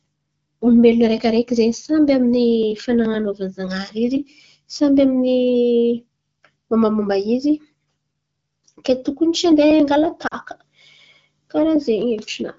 olombelon̈o araikiaraiky zen̈y samby amin'ny fanan̈anaovan'ny Zan̈ahary izy, samby amin'ny mômbamômba izy. Ke tokony tsy handeha hangala tahaka. Karà zen̈y havitrinakà.